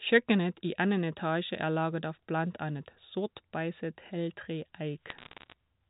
Kjøkkenet i annen etasje er laget av blant annet sort, beiset heltre eik.